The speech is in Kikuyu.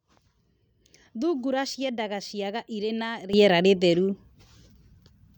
Thungura ciendaga ciaga irĩ na rĩera rĩtheru.